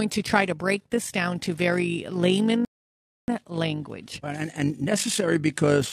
to try to break this down to very layman language. And, and necessary because